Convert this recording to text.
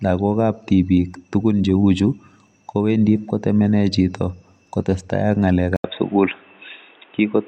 lagokab tibik tugun cheuchu kowendi ipkotemene chito kotestai ak ngalekab sukul kikotoret